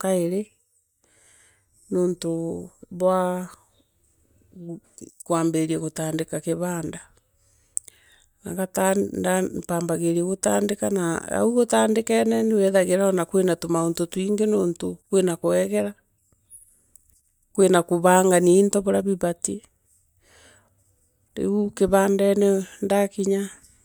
okairi nontu bwa kwembiria gutandika kibanda. Na mpagibairia gutandika na aau gutandikene no withagira kwi tumauntu twingi nontu kwiria kwegera. kwina kubangania into ura bibati. riu kibandane ndakinya